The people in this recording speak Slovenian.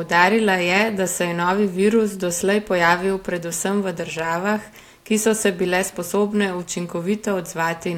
Poudarila je, da se je novi virus doslej pojavil predvsem v državah, ki so se bile sposobne učinkovito odzvati